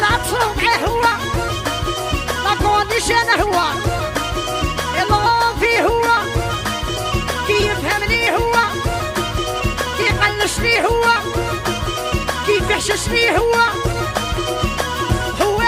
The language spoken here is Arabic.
برعطفه معاه هو ما انا هو في هو كي يفهمني هو كي يقلشني هو كي يفحششني هو